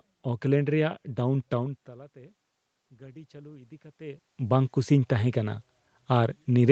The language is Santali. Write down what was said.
ᱳᱠᱞᱮᱹᱰ ᱨᱮᱭᱟᱜ ᱰᱟᱣᱩᱱ ᱴᱟᱣᱩᱱ ᱛᱟᱞᱟᱛᱮ ᱜᱟᱹᱰᱤ ᱪᱟᱹᱞᱩ ᱤᱫᱤ ᱠᱟᱛᱮ ᱵᱟᱝᱼᱠᱩᱥᱤᱧ ᱛᱟᱦᱮᱸ ᱠᱟᱱᱟ ᱟᱨ ᱱᱤᱨᱟᱹᱭ